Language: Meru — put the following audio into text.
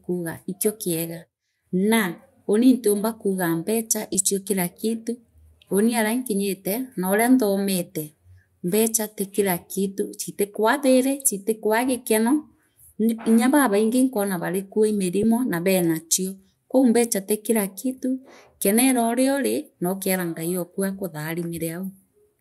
ikuuga ikio kiega naa Uuni ntiumba kuuga mbecha ichio kila uuni aria nkinyite noorianthoomete mbecha ti kila kitu chitikwaa thiiri chitikwaa gikeno n nya babaingi inkwona bagikwua ii mirimo naa benachio kou mbecha ti kila kitu konera ooriori nookera ngai oku akutharimire au.